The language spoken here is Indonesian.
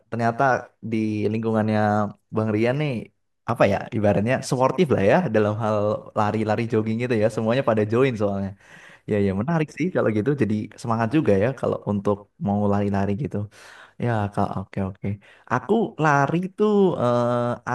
Ternyata di lingkungannya Bang Rian nih, apa ya, ibaratnya sportif lah ya, dalam hal lari-lari jogging gitu ya, semuanya pada join soalnya. Ya, ya menarik sih kalau gitu, jadi semangat juga ya kalau untuk mau lari-lari gitu. Ya, kalau oke oke. Aku lari tuh, eh,